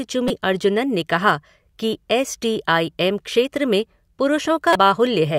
अर्जुनन ने कहा कि एस टी ई एम क्षेत्र में पुरुषों का बाहुल्य है